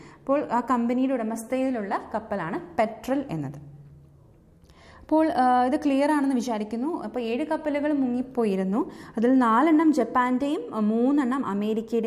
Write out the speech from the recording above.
അപ്പോൾ ആ കമ്പനിയുടെ ഉടമസ്ഥതയിലുള്ള കപ്പലാണ് പെട്രൽ എന്നത് അപ്പോൾ ഇത് ക്ലിയർ ആണെന്ന് വിചാരിക്കുന്നു അപ്പോൾ ഏഴ് കപ്പലുകൾ മുങ്ങിപ്പോയിരുന്നു അതിൽ നാലെണ്ണം ജപ്പാൻ്റെയും മൂന്നെണ്ണം അമേരിക്കയുടെയുമായിരുന്നു